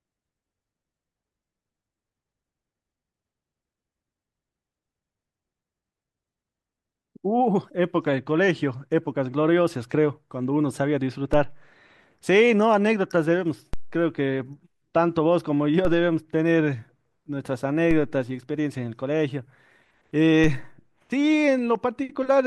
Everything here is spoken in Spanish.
Uh, época de colegio, épocas gloriosas, creo, cuando uno sabía disfrutar. Sí, no, anécdotas debemos, creo que tanto vos como yo debemos tener nuestras anécdotas y experiencias en el colegio. Eh, sí, en lo particular,